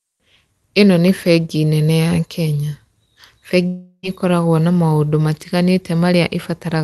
Ĩno nĩ bengi nene ya Kenya. Bengi ĩkoragwo na maũndũ matiganĩte marĩa ĩbataraga